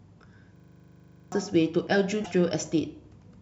fastest way to Aljunied Industrial Estate